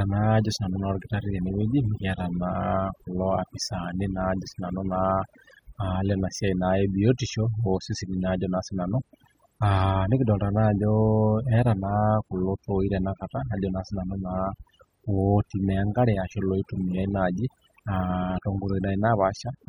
nikiata oldakitari nikiata kulo apisani lenasia ebiotisho oseseni ajo na sinanu nikidol ajo eeta kulo toi otii enkare ashu oitumia naai tonkoitoi napaasha